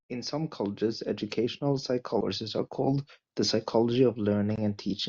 In some colleges, educational psychology courses are called "the psychology of learning and teaching".